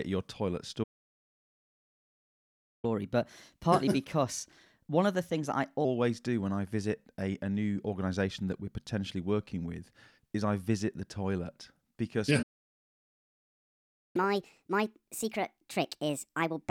at your toilet story, but partly because one of the things that I always do when I visit a, a new organization that we're potentially working with is I visit the toilet because yeah. my my secret trick is I will